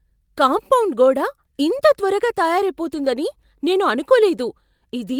Compound గోడ ఇంత త్వరగా తయారైపోతుందని నేను అనుకోలేదు. ఇది